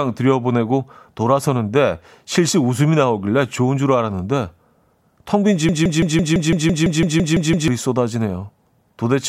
들여보내고 돌아서는데 실시 웃음이 나오길래 좋은 줄 알았는데 텅 빈 집에 쏟아지네요. 도대체